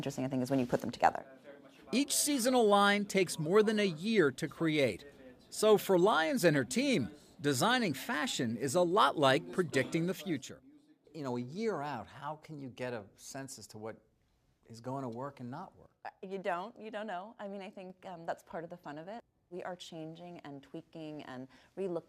interesting, I think, is when you put them together. Each seasonal line takes more than a year to create. So for Lyons and her team, designing fashion is a lot like predicting the future. You know, a year out, how can you get a sense as to what is going to work and not work? Uh, you don't. You don't know. I mean, I think um, that's part of the fun of it. We are changing and tweaking and relooking